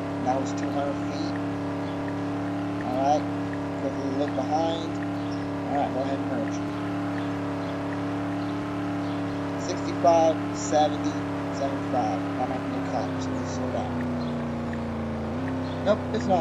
That was 200 feet. Alright, quickly look behind. Alright, go ahead and merge. 65, 70, 75. I'm not gonna cop, so let's slow down. Nope, it's not